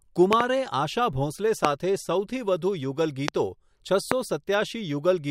કુમારે આશા ભોંસલે સાથે સૌથી વધુ યુગલ ગીતો, છસો સત્યાશી યુગલ